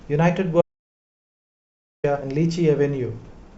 United World Asia and Lichi Avenue